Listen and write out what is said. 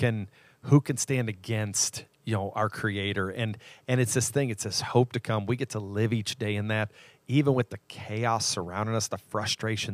can who can stand against you know our creator and and it's this thing it's this hope to come we get to live each day in that even with the chaos surrounding us the frustrations